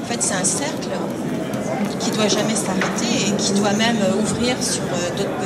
fait, c'est un cercle qui doit jamais s'arrêter et qui doit même ouvrir sur euh, d'autres